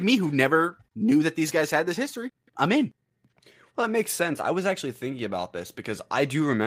me who never knew that these guys had this history, I'm in. Well, that makes sense. I was actually thinking about this because I do